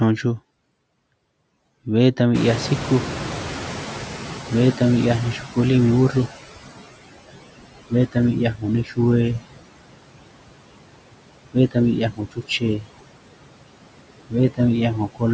chun chuj bé ta bin 'hiaj sikúj, bé ta bin 'hiaj nej chuku lí bin urrúj bé ta bin 'hiaj 'ngo nej chube bé ta' bin 'hiaj ngo chuche, bé tan bin 'ngo kolo,